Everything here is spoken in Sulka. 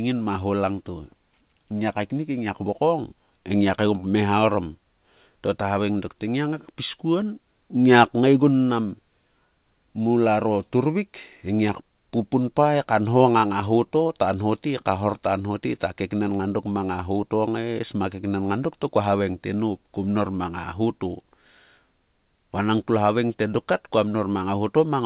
in ma ho langto. Ngia kaeknik he ngia kvokong engia kaegom kmeha orom. To ta havaeng dok te, ngia ngae kpis kuon, ngia kngae gun mnam mularo turvik, e ngia kpupunpa eka nho ngang a ho to ta nho te, ka hor ta nho te. Ta keknen nga dok ma ho to ngae sma keknen nga dok to kua havaeng te, noup, ko mnor mang a ho to. Vanang klua havaeng te dok kat kua mnor mang a ho to mang